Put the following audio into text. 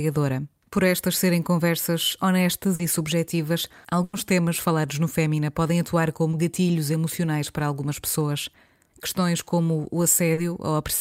criadora. Por estas serem conversas honestas e subjetivas, alguns temas falados no Fémina podem atuar como gatilhos emocionais para algumas pessoas. Questões como o assédio, a